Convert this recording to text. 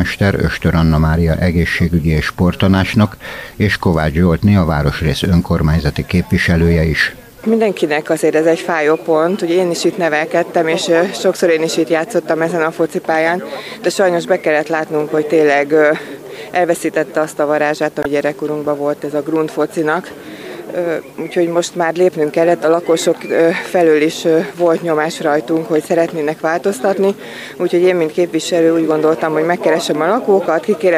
Östör Anna Mária egészségügyi és sportanásnak, és Kovács Zsoltni a városrész önkormányzati képviselője is. Mindenkinek azért ez egy fájó pont, ugye én is itt nevelkedtem, és sokszor én is itt játszottam ezen a focipályán, de sajnos be kellett látnunk, hogy tényleg elveszítette azt a varázsát, ami gyerekkorunkban volt ez a grunt focinak, úgyhogy most már lépnünk kellett, a lakosok felől is volt nyomás rajtunk, hogy szeretnének változtatni, úgyhogy én, mint képviselő úgy gondoltam, hogy megkeresem a lakókat, kikérem